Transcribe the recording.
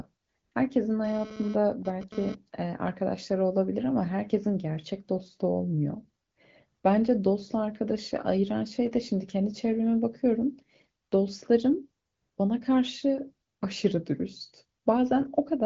Herkesin hayatında belki e, arkadaşları olabilir ama herkesin gerçek dostu olmuyor. Bence dostla arkadaşı ayıran şey de şimdi kendi çevreme bakıyorum. Dostlarım bana karşı aşırı dürüst. Bazen o kadar